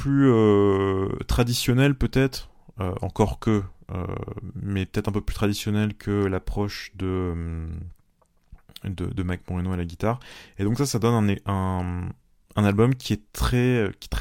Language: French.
plus traditionnelle peut-être, encore que mais peut-être un peu plus traditionnel que l'approche de, hum, de, Mike Moreno à la guitare. Et donc ça, ça donne un, un album qui est très, qui très